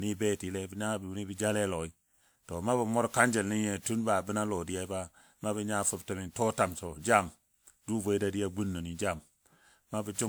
ni betile, bə nya jʊni bə jaale a lɔi. To na bə mʊr kanjəl nɨ tun ba bən a lodiya ba. Na bə nya fəbtəmi tɔtwam jəbɔ jam jʊ bwe dadiya a gun nəni jam. Na bə jʊng